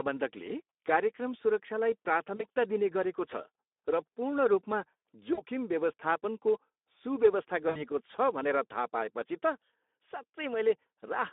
प्रबन्धकले कार्यक्रम सुरक्षालाई प्राथमिकता दिने गरेको छ र पूर्ण रूपमा जोखिम व्यवस्थापनको सुव्यवस्था गरिएको छ भनेर थाहा पाएपछि त साँच्चै मैले